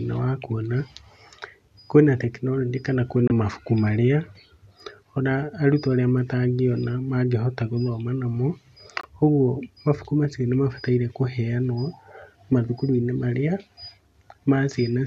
thĩna wa kwona, kwĩna tekinoronjĩ kana kwĩna mabuku marĩa ona arutwo matangĩona mangĩhota gũthoma. ũgwo mabuku macio nĩmabatiĩ kũheanwo mathukuru-inĩ marĩa maciana